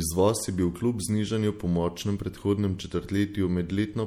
Izvoz je bil kljub znižanju po močnem predhodnem četrtletju medletno